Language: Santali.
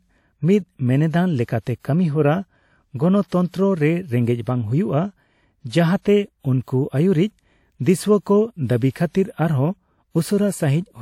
ᱢᱤᱫ ᱢᱮᱱᱮᱫᱟᱱ ᱞᱮᱠᱟᱛᱮ, ᱠᱟᱹᱢᱤ ᱦᱚᱨᱟ ᱜᱚᱱᱚᱛᱚᱱᱛᱨᱚ ᱨᱮ ᱨᱮᱸᱜᱮᱡᱽ ᱵᱟᱝ ᱦᱩᱭᱩᱜᱼᱟ ᱡᱟᱸᱦᱟᱛᱮ ᱩᱱᱠᱩ ᱟᱹᱭᱩᱨᱤᱡ ᱫᱤᱥᱣᱟᱹ ᱠᱚ ᱫᱟᱹᱵᱤ ᱠᱷᱟᱹᱛᱤᱨ ᱟᱨᱦᱚᱸ ᱩᱥᱟᱹᱨᱟ ᱥᱟᱹᱦᱤᱡ